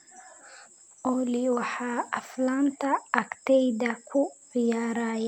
olly waxa aflaanta agteyda ku ciyaaraya